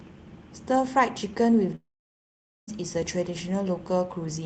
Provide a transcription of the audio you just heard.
Stir Fry Chicken with is a Traditional Local Cuisine